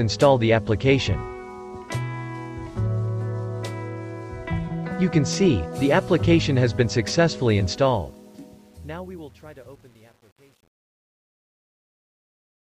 install the application. You can see, the application has been successfully installed. Now we will try to open the application.